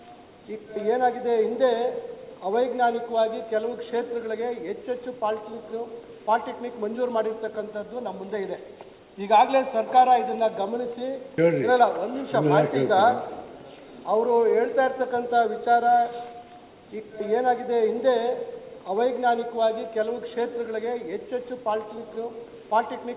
it ಏನಾಗಿದೆ ಹಿಂದೆ ಅವೈಜ್ಞಾನಿಕವಾಗಿ ಕೆಲವು ಕ್ಷೇತ್ರಗಳಿಗೆ ಹೆಚ್ಚೆಚ್ಚು ಪಾಲಿಟೆಕ್ನಿಕ್ ಪಾಲಿಟೆಕ್ನಿಕ್ ಮಂಜೂರು ಮಾಡಿರ್ತಕ್ಕಂಥದ್ದು ನಮ್ಮ ಮುಂದೆ ಇದೆ ಈಗಾಗಲೇ ಸರ್ಕಾರ ಇದನ್ನ ಗಮನಿಸಿ ಇರಲ್ಲ ಒಂದು ನಿಮಿಷ ಈಗ ಅವರು ಹೇಳ್ತಾ ಇರ್ತಕ್ಕಂಥ ವಿಚಾರ ಈಗ ಏನಾಗಿದೆ ಹಿಂದೆ ಅವೈಜ್ಞಾನಿಕವಾಗಿ ಕೆಲವು ಕ್ಷೇತ್ರಗಳಿಗೆ ಹೆಚ್ಚೆಚ್ಚು ಪಾಲಿಟೆಕ್ನಿಕ್ ಪಾಲಿಟೆಕ್ನಿಕ್